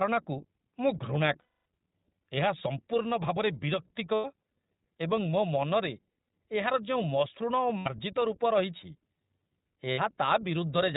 ଧାରଣାକୁ ମୁଁ ଘୃଣା ଏହା ସମ୍ପୂର୍ଣ୍ଣ ଭାବରେ ବିରକ୍ତିକର ଏବଂ ମୋ ମନରେ ଏହାର ଯେଉଁ ମସୃଣ ଓ ମାର୍ଜିତ ରୂପ ରହିଛି, ଏହା ତା' ବିରୁଦ୍ଧରେ